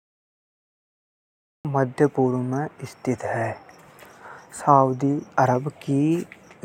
मध्य पूर्व में स्थित है। सऊदी अरब की